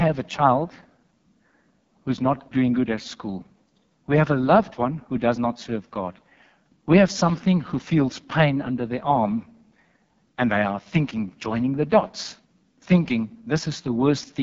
have a child who's not doing good at school we have a loved one who does not serve God. We have something who feels pain under the arm, and they are thinking, joining the dots, thinking, this is the worst thing